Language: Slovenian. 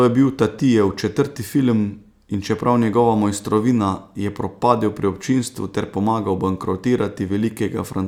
je bil Tatijev četrti film, in čeprav njegova mojstrovina, je propadel pri občinstvu ter pomagal bankrotirati velikega